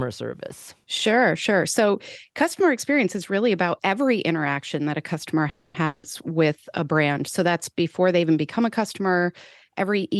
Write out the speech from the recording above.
service? Sure, sure. So customer experience is really about every interaction that a customer has with a brand. So that's before they even become a customer, every